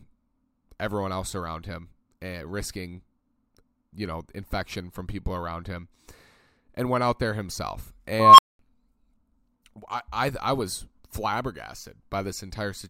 everyone else around him and eh, risking, you know, infection from people around him and went out there himself. And I, I, I was flabbergasted by this entire